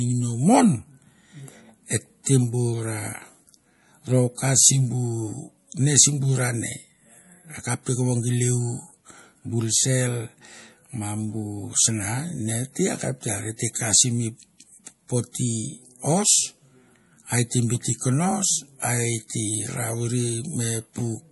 nginonginou mon et te bu ra rou ka simbu ne simbu ra ne, akapte kovo geleu bulsel ma bu sana, ne teakkapte are te ka simi forty hose a ete bet i konos a ete ra vore me puk